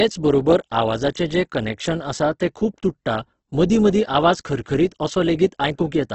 तेच बरोबर आवाजाचें जें कनेक्शन आसा तें खूब तुट्टा, मदीं मदीं आवाज खरखरीत असो लेगीत आयकूंक येता